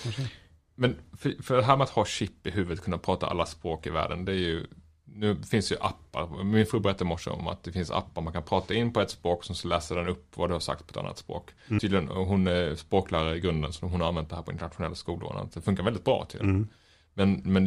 kanske. Men för, för det här med att ha chip i huvudet, kunna prata alla språk i världen, det är ju nu finns ju appar. Min fru berättade i morse om att det finns appar man kan prata in på ett språk som så läser den upp vad du har sagt på ett annat språk. Mm. Tydligen, hon är språklärare i grunden så hon har använt det här på internationella skolor. Det funkar väldigt bra tydligen. Mm. Men, men